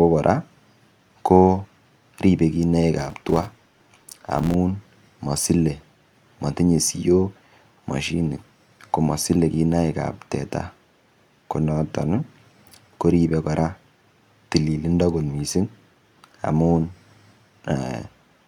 kora ko ripe kinaik ap tuga amun masilei matinyei siok mashinit komasilei kinaik ap teta ko noton koripe kora tililindo kot mising amun